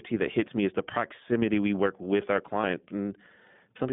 EFT that hits me is the proximity we work with our client. And some people